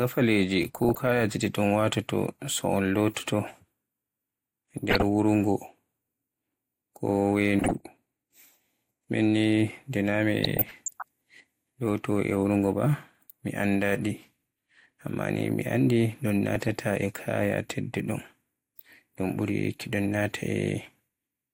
Gafaleji ko kayaaji ɗi un watoto to un lototo nder wurngo ko wendu. Min ni nde na mi lotowo e wongo ba mi annda ɗi, Amma ni mi anndi ɗun natata e kayaki teddun. Dun ɓuri yikki ɗun nata ge